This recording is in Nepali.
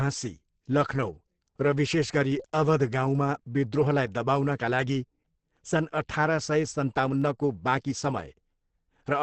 झाँसी, लखनउ र विशेष गरी अवध गाउँमा विद्रोहलाई दबाउनका लागि सन् अठार सय सन्ताउन्नको बाँकी समय र